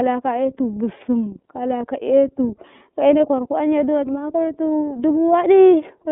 kwala ka aetu bussum kala ka aetu ka aene kwaraku yanye dowodima ka aetu dubu waɗi